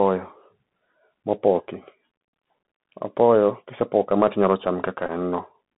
apoyo, mopoki. Apoyo kisepoke kama tinyalo chame kaka en no.